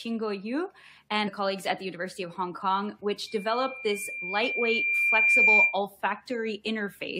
Xinge Yu and colleagues at the University of Hong Kong, which developed this lightweight, flexible olfactory interface